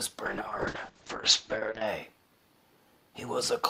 Bernard, 1st Baronet. He was a